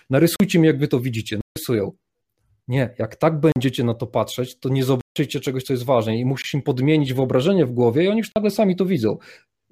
narysujcie mi, jak wy to widzicie. No rysują. Nie, jak tak będziecie na to patrzeć, to nie zobaczycie czegoś, co jest ważne i musisz im podmienić wyobrażenie w głowie i oni już nagle sami to widzą.